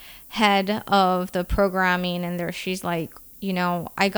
head of the programming, and there she's like, you know, I got